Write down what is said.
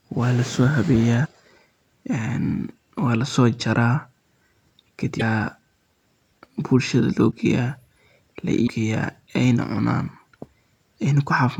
wa laso haabeya en wa laso jaara kadib ayaa bulshada lo geeya, la geeya ayna cunaan, ayna ku